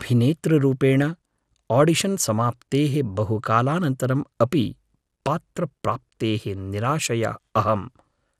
अभिनेतृरूपेण, audition समाप्तेः बहुकालानन्तरम् अपि पात्रप्राप्तेः निराशया अहं